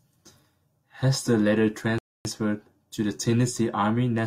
Hester later transferred to the Tennessee Army